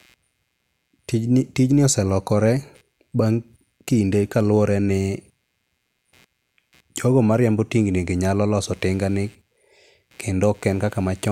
Tijni oselokore bang kinde kaluore ni jogo mariembo tingni ngi yalo loso tinga ni kendo oken kaka machon